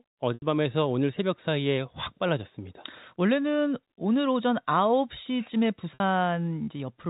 어젯밤에서 오늘 새벽 사이에 확 빨라졌습니다. 원래는 오늘 오전 9시쯤에 부산 이제 옆으로